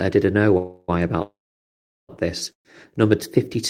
uh, did a KnoWhy about this. Number 52